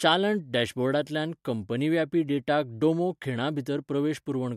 चालंत डॅशबोर्डांतल्यान कंपनीव्यापी डेटाक डोमो खीणा भितर प्रवेश पुरवण